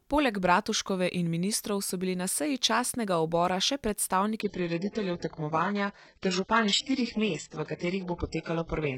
Poleg Bratuškove in ministrov so bili na seji častnega obora še predstavniki prirediteljev tekmovanja ter župani štirih mest, v katerih bo potekalo